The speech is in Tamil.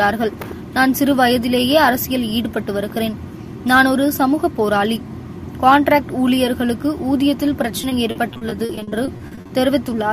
வருகிறார்கள் நான் சிறு வயதிலேயே அரசியல் ஈடுபட்டு வருகிறேன் நான் ஒரு சமூக போராளி கான்ட்ராக்ட் ஊழியர்களுக்கு ஊதியத்தில் பிரச்சனை ஏற்பட்டுள்ளது என்று தெரிவித்துள்ளார்கள்